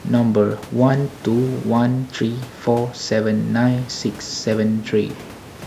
Number one two one three four seven nine six seven three